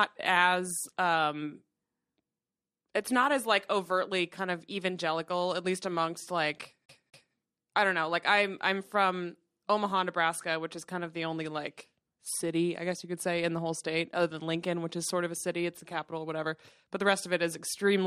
as um, it's not as like overtly kind of evangelical, at least amongst like I don't know, like I'm I'm from Omaha, Nebraska, which is kind of the only like city, I guess you could say, in the whole state, other than Lincoln, which is sort of a city, it's the capital, whatever. But the rest of it is extremely,